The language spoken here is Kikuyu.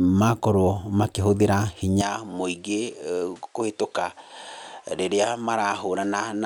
makorwo makĩhũthĩra hinya mũingĩ kũhĩtũka rĩrĩa marahũrana na